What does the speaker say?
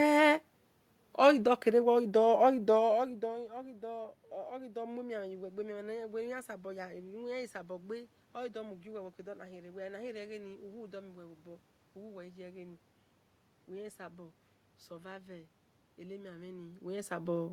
kpeee adokere wee oghi do ono mem mhe yuwe egbe emia mhan nuwe yansabo gbe uwe gha lue egeni uwo ghi dho min me le bho obo uwu uwe ghi ye egeniywe yan ye sabo suruiue eni emi